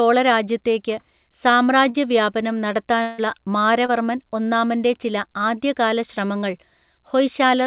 ചോളരാജ്യത്തേക്ക് സാമ്രാജ്യവ്യാപനം നടത്താനുള്ള മാരവർമ്മൻ ഒന്നാമന്‍റെ ചില ആദ്യകാല ശ്രമങ്ങൾ ഹൊയ്ശാലര്‍